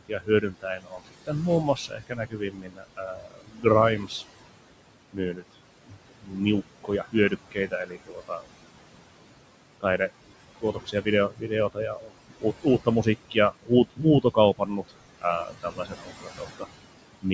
hyödyntäen on sitten muun muassa ehkä näkyvimmin ää, Grimes myynyt niukkoja hyödykkeitä, eli tuota, taide, tuotoksia, video, videota ja uutta musiikkia huut, huutokaupannut ää, tällaisen alustan kautta